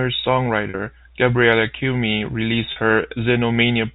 singer-songwriter Gabriella Cilmi released her Xenomania-produced